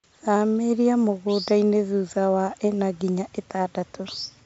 Thamĩria mũndainĩ thutha wa ĩna nginya ĩtadatũ.